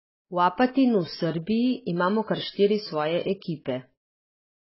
V Apatinu v Srbiji imamo kar štiri svoje ekipe.